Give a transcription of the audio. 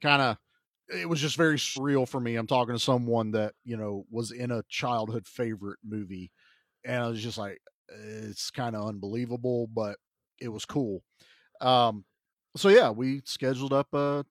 kind of. It was just very surreal for me. I'm talking to someone that you know was in a childhood favorite movie, and I was just like, it's kind of unbelievable, but it was cool. Um, so yeah, we scheduled up a